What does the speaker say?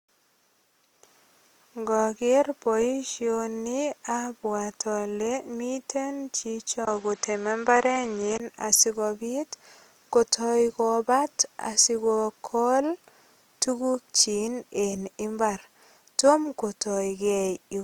Ngoger boisioni abwat ale miten chicho kotemei mbarenyin asigopit kotoi kobat asikogol tugukchin en imbar. Tom kotoi gei